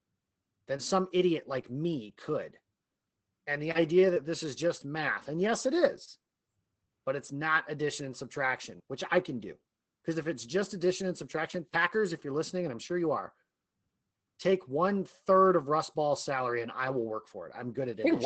than some idiot like me could. And the idea that this is just math, and yes, it is, but it's not addition and subtraction, which I can do. Because if it's just addition and subtraction, Packers, if you're listening, and I'm sure you are, take one third of Russ Ball's salary and I will work for it. I'm good at it.